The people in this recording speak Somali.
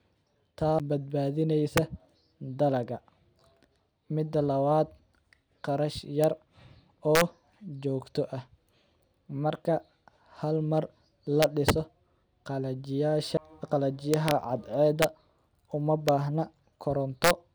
taas badbadinaysa dalaga, mida lawad qarash yar oo jogta ah, marka hal mar ladiso qalajiyaha cadceda umabahna koronta